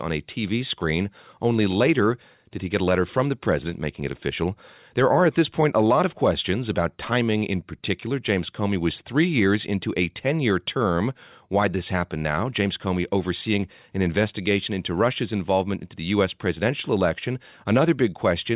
on a TV screen. Only later did he get a letter from the president making it official. There are at this point a lot of questions about timing in particular. James Comey was three years into a 10 year term. Why'd this happen now? James Comey overseeing an investigation into Russia's involvement into the U.S. presidential election. Another big question